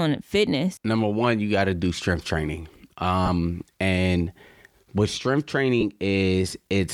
on fitness. Number one, you got to do strength training. Um, and what strength training is, it's